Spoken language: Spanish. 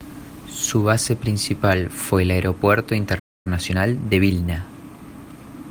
Su base principal fue el Aeropuerto Internacional de Vilna.